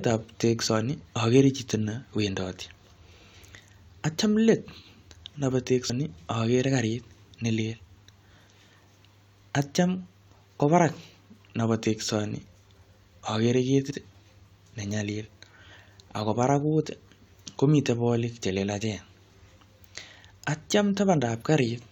ap tegsot ni, agere chito newendati. Atyam let nebo tegsoni, akere garit ne lel. Atyam ko barak nebo tegsoni, akere ketit ne nyalil, ako barakut komite bolik che lelachen. Atyam tabndab garit